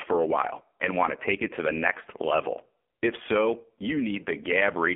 for a while and want to take it to the next level? If so, you need the Gab